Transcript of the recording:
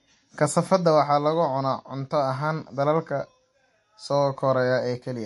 Kasaafada waxa lagu cunaa cunto ahaan dalalka soo koraya oo keliya.